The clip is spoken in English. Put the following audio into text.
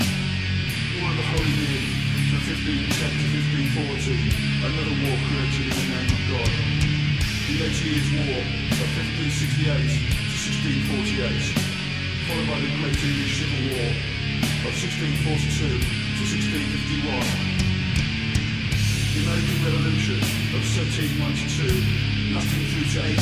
1848, followed by the Great English Civil War of 1642 to 1651. The American Revolution of 1792 lasting through to